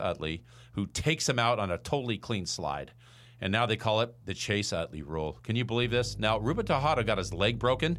Utley, who takes him out on a totally clean slide. And now they call it the Chase Utley rule. Can you believe this? Now, Ruben Tejada got his leg broken,